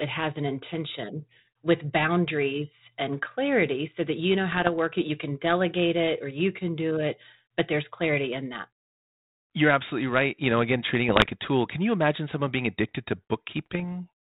it has an intention with boundaries and clarity so that you know how to work it. You can delegate it or you can do it, but there's clarity in that. You're absolutely right. You know, again, treating it like a tool. Can you imagine someone being addicted to bookkeeping?